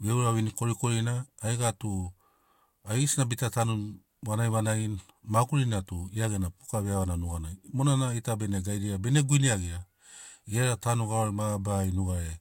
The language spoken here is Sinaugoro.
veuravini korikorina aiga tu aigesina bita tanuni vanagi vanagi magurina tu gia gena buka veagana nuganai mona na gita bene gaidira bene guineiagira gera tanu garori mabarari nugariai.